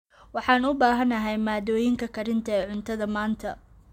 Waxaan u baahanahay maaddooyinka karinta ee cuntada maanta.